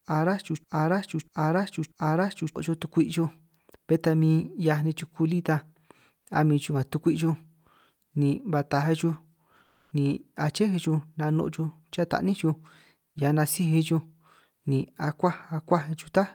xuj tukwi' xuj bé ta min 'hiaj nej chuku lí ta, a'min xuj nga tukwi' ni ba taaj xuj ni aché xuj nano' xuj cha ta'ní xuj hiaj nasíj i xuj ni akuaj akuaj xuj ta